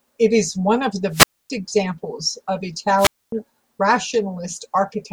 It is one of the examples of Italian Rationalist